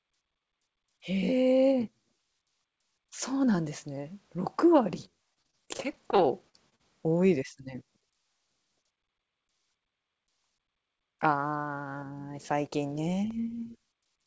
へえ、そうなんですね。6割、結構多いですね。ああ、最近ね。